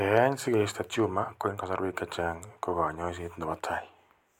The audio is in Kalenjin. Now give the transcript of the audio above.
Keeny' si keisto tumor ko eng' kasarwek chechang' ko kaany'ayseet ne po tai.